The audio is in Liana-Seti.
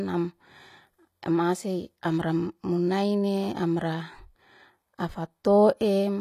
am am hasi amra munaini amra afato'im,